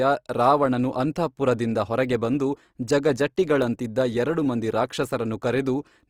ರಾವಣನು ಅಂತಃಪುರದಿಂದ ಹೊರಗೆ ಬಂದು ಜಗಜಟ್ಟಿಗಳಂತಿದ್ದ ಎರಡು ಮಂದಿ ರಾಕ್ಷಸರನ್ನು ಕರೆದು